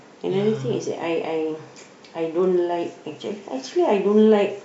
another thing is that I I I don't like actually actually I don't like